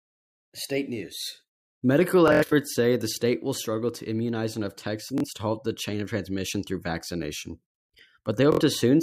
State news. Medical experts say the state will struggle to immunize enough Texans to halt the chain of transmission through vaccination. But they hope to soon